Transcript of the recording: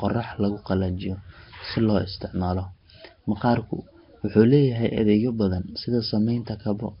qorrax lagu qalajiyo si loo isticmaalo. Maqaarku wuxuu leeyahay adeegyo badan sida samaynta kabo,